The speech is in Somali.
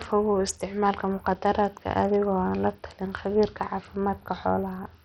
fogow isticmaalka mukhaadaraadka adiga oo aan la talin khabiirka caafimaadka xoolaha.